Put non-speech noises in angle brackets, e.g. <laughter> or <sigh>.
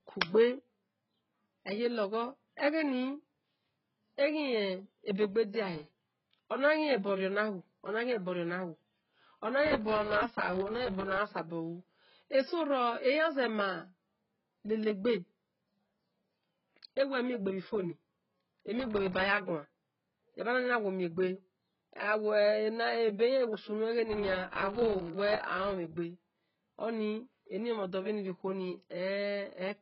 Kugbe <noise> eyelogbo egheni eghi lebegbe diahe ona ghi lebor rio nahu ona ghi len bor rio na bu ona ghi lebona yan salu ona ghi lebor na yan salu eso ro eyan rema lele gbe ewel emie gbe bhi phone <hesitation> ebha ena wo mie gbe awe ebeyan wo sunu egbeni nia awe elomhe gbe oni eni lomhon dor bhi rio khuoni ekpebho